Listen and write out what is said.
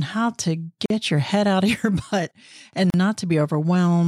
how to get your head out of your butt and not to be overwhelmed